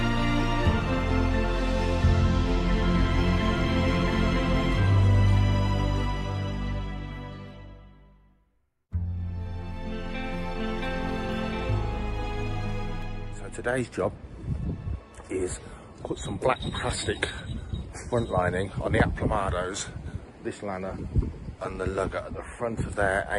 Uh, today's job is put some black plastic front lining on the aplomados, this lanner and the lugger at the front of their